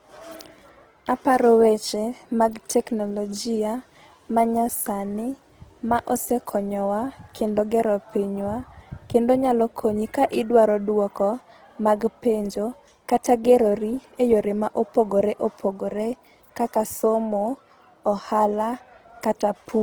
Aparo weche mag teknolojia ma nyasani ma osekonyowa kendo gero pinywa, kendo nyalo konyi ka idwaro dwoko mag penjo kata gerori e yore ma opogore opogore kaka somo, ohala kata pur.